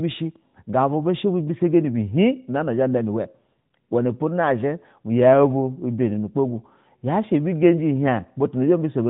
bishɛ gabu bu shɛ bi bisaganɛ bɛ hin una zha ya ada nu hin uwɛ napo nazhɛ yau bu ubani nu ugbo gu yashɛ abu gaji yau bu butal na